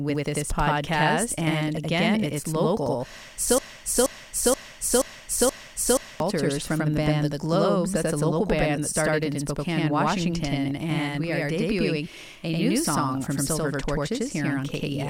with this podcast. And again, it's local. Silver Walters from the band The Globes. That's a local band that started in Spokane, Washington. And we are debuting a new song from Silver Torches here on